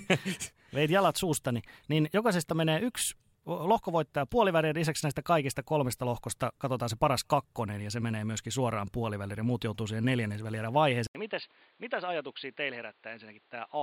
Veit jalat suustani. Niin jokaisesta menee yksi lohkovoittaja puoliväliin. lisäksi näistä kaikista kolmesta lohkosta katsotaan se paras kakkonen ja se menee myöskin suoraan puoliväliin muut joutuu siihen neljännesvälierän vaiheeseen. Niin mites, mitäs ajatuksia teillä herättää ensinnäkin tämä